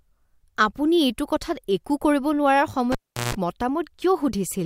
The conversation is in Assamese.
আপুনি এইটো কথাত একো কৰিব নোৱাৰাৰ সময়ত মোক মতামত কিয় সুধিছিল?